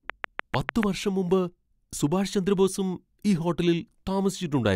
! പത്ത് വർഷം മുമ്പ് സുഭാഷ് ചന്ദ്രബോസും ഈ ഹോട്ടലിൽ താമസിച്ചിട്ടുണ്ടായിരുന്നോ?